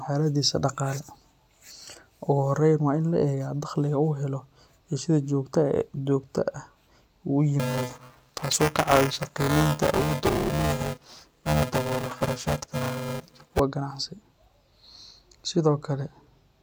xaaladdiisa dhaqaale. Ugu horreyn, waa in la eegaa dakhliga uu helo iyo sida joogtada ah ee uu u yimaado, taasoo ka caawisa qiimeynta awoodda uu u leeyahay in uu daboolo kharashaadka nololeed iyo kuwa ganacsi. Sidoo kale,